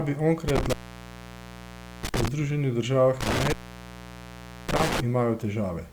onkraj Združenih državah imajo težave.